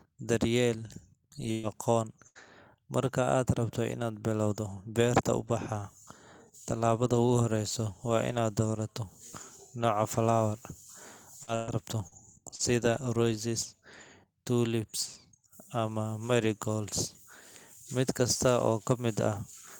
daryel iyo aqon, marka aad rabto in aad bilawdo beerta u baxa tilabadha ogu horeyso waa in aad dorato noca flower ka aad rabto sitha rozelle tulips ama mericols miid kasta oo kamiid ah,